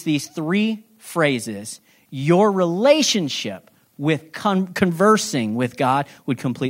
these three phrases, your relationship with con- conversing with God would completely